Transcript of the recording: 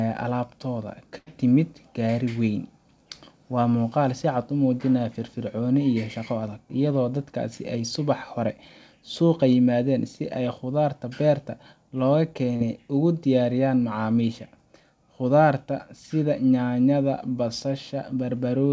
alaabtooda ka timid gaari weyn. Waa muuqaal si cad u muujinaya firfircooni iyo shaqo adag, iyadoo dadkaasi ay subax hore suuqa yimaadeen si ay khudaarta beerta looga keenay ugu diyaariyaan macaamiisha. Khudaarta sida yaanyada, basalsha, barbaarooniga,